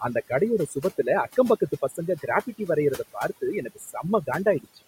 அந்தக் கடையோட சுவத்துல அக்கம்பக்கத்து பசங்க கிராஃபிட்டி வரையறத பார்த்து எனக்கு செம்ம காண்டாயிடுச்சு.